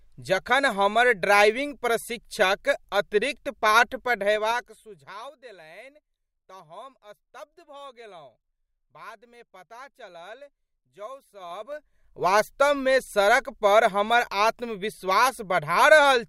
जखन हमर ड्राइविन्ग प्रशिक्षक अतिरिक्त पाठ पढ़यबाक सुझाव देलनि तँ हम स्तब्ध भऽ गेलहुँ। बादमे पता चलल जओ सभ वास्तवमे सड़कपर हमर आत्मविश्वास बढ़ा रहल